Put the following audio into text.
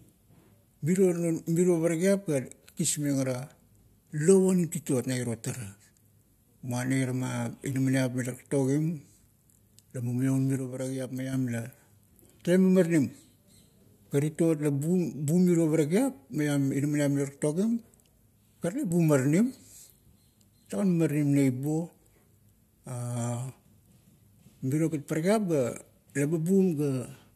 miro non parakiap la kismeng ara, lop onim tituot na iro tara. Muana irama inamaniap mila taktogim la, mumaio un mirio parakiap maiam la tale mamamranim, pa tituot la bum, bum mirio parakiap maiam inamaniap mila taktogim, ga tale bumaranim, talegan maranim neip buo. Mirio gat parakiap ga, leba bum ga.